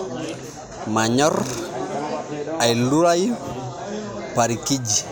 Manyor ailurai parikiji